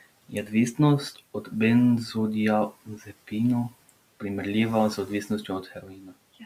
Je odvisnost od benzodiazepinov primerljiva z odvisnostjo od heroina?